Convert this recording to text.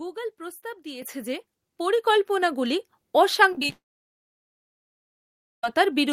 Google প্রস্তাব দিয়েছে যে পরিকল্পনাগুলি অসাংবিধানিক বাকস্বাধীনতার